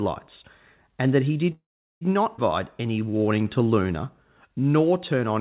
lights, and that he did not provide any warning to Luna, nor turn on